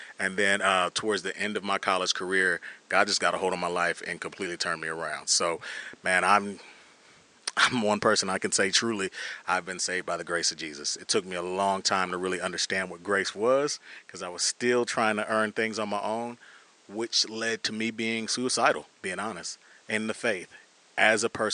And then uh, towards the end of my college career, God just got a hold of my life and completely turned me around. So, man, I'm. I'm one person I can say truly, I've been saved by the grace of Jesus. It took me a long time to really understand what grace was because I was still trying to earn things on my own which led to me being suicidal, being honest, in the faith as a person